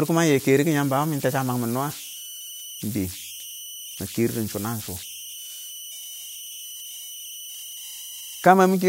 ə yɛn kɛrɪ kɪn ɪng yəmbə wo mɪn ɪng tɛshɔ ə məng mɪn nɔɔ wə, ɪng bɛɛn, mɪ kɛrɪ shɔ nəən shʊ, kə mə mɪ